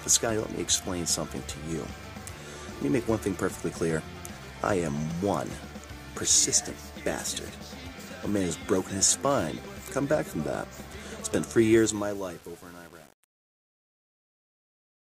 But Scotty, let me explain something to you. Let me make one thing perfectly clear. I am one persistent bastard. A man has broken his spine. Come back from that. Spent three years of my life over in Iraq. Fighting for my